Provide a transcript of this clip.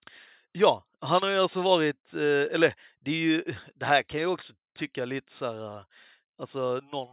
Ja, han har ju alltså varit, eh, eller det är ju, det här kan jag också tycka lite så här, eh, alltså någon